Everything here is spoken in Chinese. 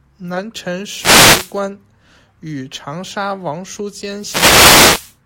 南陈时为官，与长沙王叔坚相交。